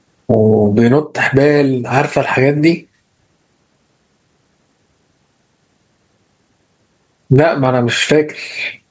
وبينط حبال عارفه الحاجات دي لا ما انا مش فاكر